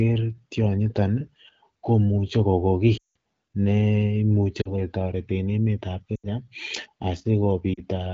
tyonyiton iih komuche kogoon kii neimuche ketoreteen emet ab kenya asigobiit aah,